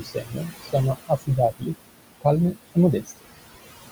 segno siano affidabili, calme e modeste.